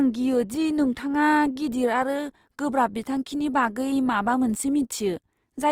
गियो दि नोंथाङा गिदिर आरो गोब्राब बिथांखिनि बागै माबा मोनसे मिथियो,